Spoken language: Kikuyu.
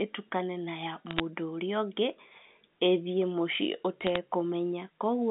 ĩtukane na ya mũndũ ũrĩa ũngĩ, ĩthiĩ mũciĩ ũtekũmenya. Kogwo